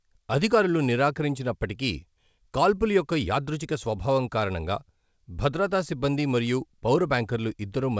అధికారులు నిరాకరించినప్పటికీ, కాల్పుల యొక్క యాదృచ్ఛిక స్వభావం కారణంగా, భద్రతా సిబ్బంది మరియు పౌర బ్యాంకర్లు ఇద్దరూ